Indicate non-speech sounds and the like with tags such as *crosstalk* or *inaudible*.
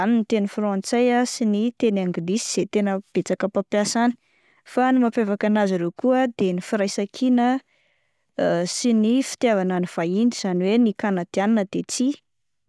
izany ny teny frantsay sy ny teny anglisy izay tena betsaka mpampiasa any, fa ny mampiavaka anazy ireo koa ah de ny firaisan-kina, *hesitation* sy ny fitiavana ny vahiny izany hoe ny kanadiana de tsy